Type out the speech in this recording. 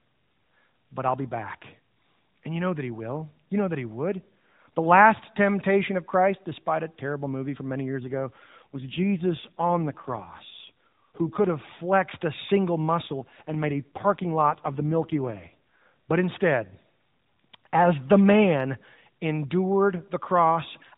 but I'll be back. And you know that he will. You know that he would. The last temptation of Christ, despite a terrible movie from many years ago, was Jesus on the cross, who could have flexed a single muscle and made a parking lot of the Milky Way. But instead, as the man endured the cross,